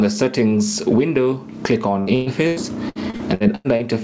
the settings window, click on interface and then under